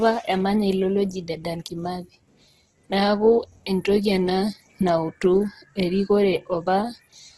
opa emanya ilo loji Dedan kimathi naku entoki ena nautu erikore apa